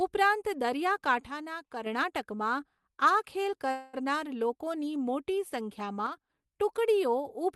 ઉપરાંત, દરિયાકાંઠાના કર્ણાટકમાં આ ખેલ કરનાર લોકોની મોટી સંખ્યામાં ટુકડીઓ